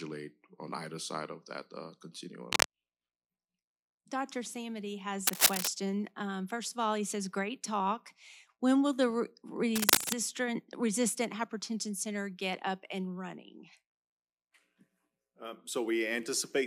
modulate on either side of that uh, continuum. Dr. Samity has a question. Um, first of all, he says, Great talk. When will the re- resistant, resistant hypertension center get up and running? Um, so we anticipate